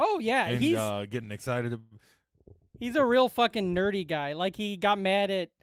Oh yeah, and, he's uh, getting excited He's a real fucking nerdy guy. Like he got mad at